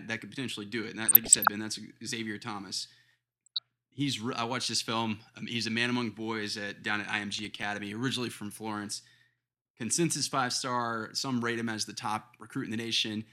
that could potentially do it. And that, like you said, Ben, that's Xavier Thomas. He's I watched this film. Um, he's a man among boys at down at IMG Academy, originally from Florence. Consensus five star. Some rate him as the top recruit in the nation.